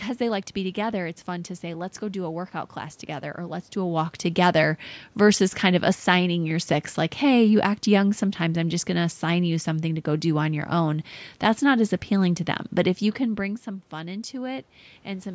because they like to be together, it's fun to say, let's go do a workout class together or let's do a walk together versus kind of assigning your six, like, hey, you act young sometimes. I'm just going to assign you something to go do on your own. That's not as appealing to them. But if you can bring some fun into it and some